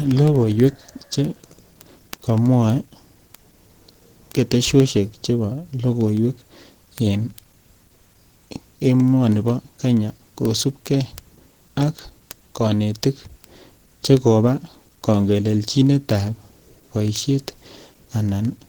lokoiwek chekomwae ketesosiek chebo lokoiwek en emoni bo kenya kosipke ak konetik chekopa kong'elelchinetab boisiet anan